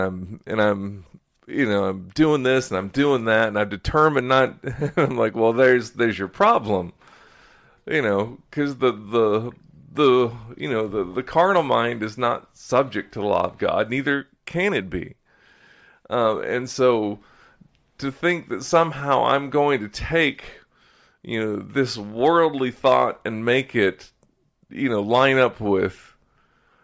I'm and I'm you know i'm doing this and i'm doing that and i'm determined not i'm like well there's there's your problem you know because the the the you know the the carnal mind is not subject to the law of god neither can it be um, and so to think that somehow i'm going to take you know this worldly thought and make it you know line up with